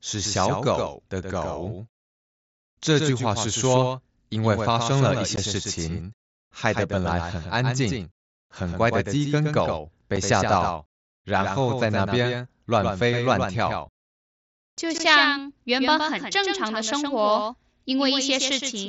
是小狗的狗。这句话是说，因为发生了一些事情，害得本来很安静、很乖的鸡跟狗被吓到，然后在那边。乱飞乱跳，就像原本很正常的生活，因为一些事情